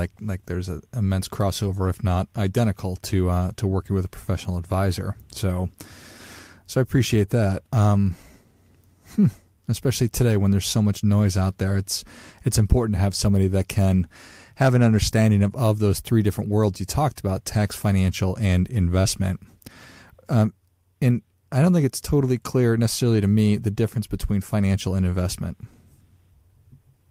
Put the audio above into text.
like like there's an immense crossover, if not identical, to uh, to working with a professional advisor. So, so I appreciate that. Um, hmm, Especially today, when there's so much noise out there, it's it's important to have somebody that can have an understanding of, of those three different worlds you talked about: tax, financial, and investment. Um, and I don't think it's totally clear necessarily to me the difference between financial and investment.